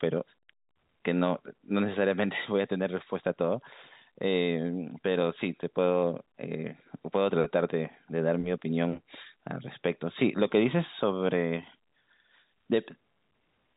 pero que no, no necesariamente voy a tener respuesta a todo, Eh, pero sí, te puedo, eh, puedo tratarte de dar mi opinión al respecto. Sí, lo que dices sobre...